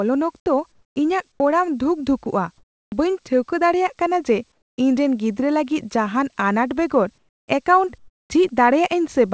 ᱵᱚᱞᱚᱱ ᱚᱠᱛᱚ, ᱤᱧᱟᱹᱜ ᱠᱚᱲᱟᱢ ᱫᱷᱩᱠᱼᱫᱷᱩᱠᱩᱜᱼᱟ, ᱵᱟᱹᱧ ᱴᱷᱟᱹᱣᱠᱟᱹ ᱫᱟᱲᱮᱭᱟᱜ ᱠᱟᱱᱟ ᱡᱮ ᱤᱧᱨᱮᱱ ᱜᱤᱫᱽᱨᱟᱹ ᱞᱟᱹᱜᱤᱫ ᱡᱟᱦᱟᱱ ᱟᱱᱟᱴ ᱵᱮᱜᱚᱨ ᱮᱠᱟᱣᱩᱱᱴ ᱡᱷᱤᱡ ᱫᱟᱲᱮᱭᱟᱜ ᱟᱹᱧ ᱥᱮ